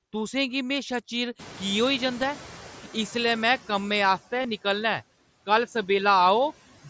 तुसें गी म्हेशा चिर की होई जंदा ऐ? इसलै में कम्मै आस्तै निकलना ऐ! कल्ल सबेल्ला आओ